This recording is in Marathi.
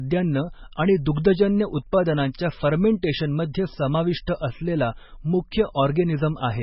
खाद्यान्न आणि दुग्धजन्य उत्पादनांच्या फर्मेंटेशनमध्ये समाविष्ट असलेला मुख्य ऑर्गेनिझम आहे.